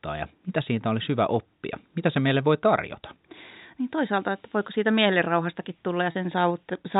ja mitä siitä olisi hyvä oppia? Mitä se meille voi tarjota? Niin toisaalta, että voiko siitä mielenrauhastakin tulla ja sen